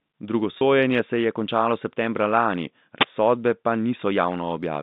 Drugo sojenje se je končalo septembra lani, razsodbe pa niso javno